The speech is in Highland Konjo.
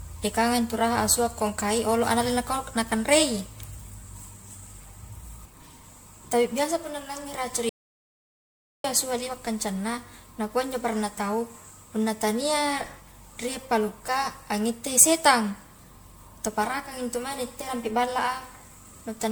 jekangangi ntu raha asua akongkai olo a na alle nako nakanre i, tapi biasa punna langerea carita asua liba kencangna nakua njo padanna tau punna tania rie palukka angitte setan atau parakang intu mae naitte rampi balla a nu